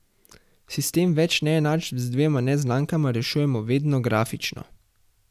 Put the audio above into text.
Sistem več neenačb z dvema neznankama rešujemo vedno grafično.